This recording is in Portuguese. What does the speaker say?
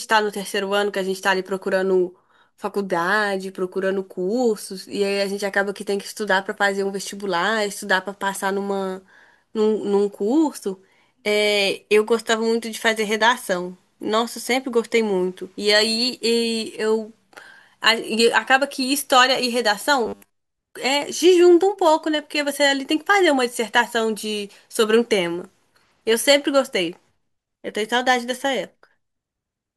tá no terceiro ano, que a gente tá ali procurando faculdade, procurando cursos, e aí a gente acaba que tem que estudar pra fazer um vestibular, estudar pra passar numa num, num curso, é, eu gostava muito de fazer redação. Nossa, eu sempre gostei muito. E aí e eu A- e acaba que história e redação é, se juntam um pouco, né? Porque você ali tem que fazer uma dissertação de, sobre um tema. Eu sempre gostei. Eu tenho saudade dessa época.